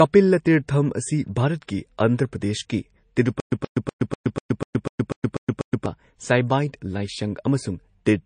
ꯀꯄꯤꯂꯥ ꯇꯤꯔꯊꯝ ꯑꯁꯤ ꯚꯥꯔꯠꯀꯤ ꯑꯟꯙ꯭ꯔ ꯄ꯭ꯔꯗꯦꯁꯀꯤ ꯇꯤꯔꯨꯄꯇꯤ ꯁꯥꯏꯕꯥꯏꯠ ꯂꯥꯏꯁꯪ ꯑꯃꯁꯨꯡ ꯇꯤꯔꯊꯝ